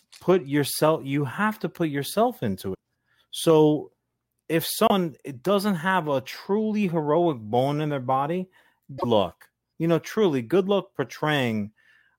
put yourself you have to put yourself into So if someone doesn't have a truly heroic bone in their body, luck. You know, truly good luck portraying